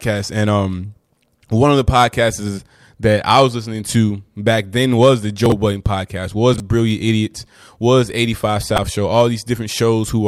And um, one of the podcasts is that I was listening to back then was the Joe Budden podcast, was Brilliant Idiots, was 85 South Show, all these different shows who